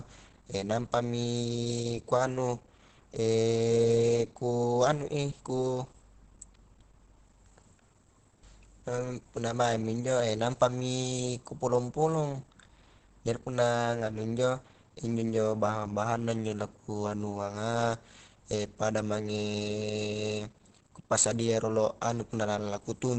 nampami kuanu, ku anui ku, punna maingmi injo, nampami ku polong-polong, jari punna nganu injo, injo-njo bahan-bahanna injo la kuanuanga pada mange, kupasadiai rolo anu punna na la kutunui